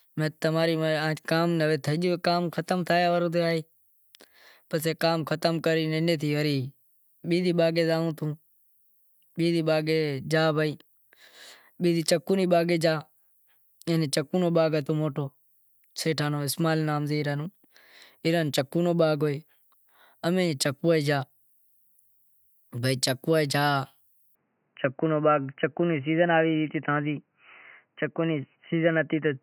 کام ختم تھائے واڑو ہوئے، ہوے کام ختم کرے بیزے باغ زائوں، بیزے باغ جا بھائی بیزی چکوں نی باغ جائے چکوں نو باغ ہتو موٹو سیٹھاں نو ای چکوں نو باغ ہوئے امیں چکوں گیا، بھئی چکوں نی سیزن آوے تو